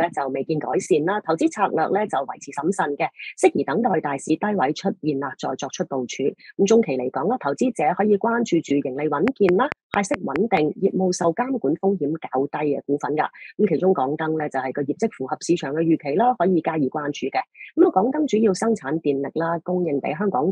咧，就未见改善啦。投资策略咧就维持审慎嘅，适宜等待大市低位出现啦，再作出部署。咁中期嚟讲咧，投资者可以关注住盈利稳健啦。派息穩定，業務受監管風險較低嘅股份㗎。咁其中港燈咧就係個業績符合市場嘅預期啦，可以加以關注嘅。咁啊，港燈主要生產電力啦，供應俾香港